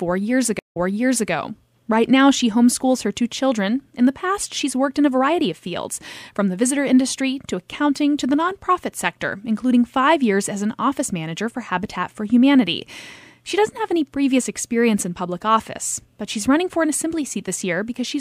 four years ago. Right now, she homeschools her two children. In the past, she's worked in a variety of fields, from the visitor industry to accounting to the nonprofit sector, including five years as an office manager for Habitat for Humanity. She doesn't have any previous experience in public office, but she's running for an assembly seat this year because she's